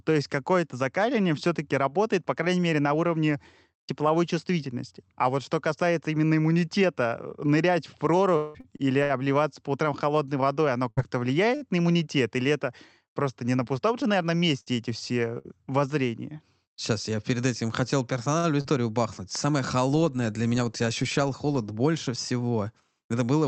то есть какое-то закаливание все-таки работает, по крайней мере, на уровне тепловой чувствительности. А вот что касается именно иммунитета, нырять в прорубь или обливаться по утрам холодной водой, оно как-то влияет на иммунитет? Или это просто не на пустом же, наверное, месте эти все воззрения? Сейчас я перед этим хотел персональную историю бахнуть. Самое холодное для меня, вот я ощущал холод больше всего — это было